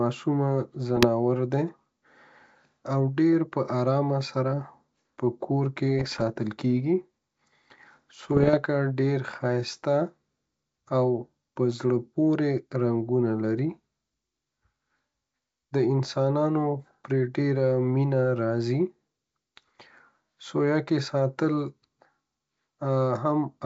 معصومه ځناور دی او ډیر په آرامه سره په کور میی ساتل کیږی، سویکه ډیر خایسته او په زړه پوری رنګونه لری او د انسانانو پری ډیره مینه راځی، د سویکی ساتل هم